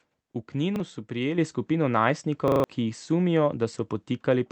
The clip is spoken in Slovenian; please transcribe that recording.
V Kninu so prijeli skupino najstnikov, ki jih sumijo, da so podtikali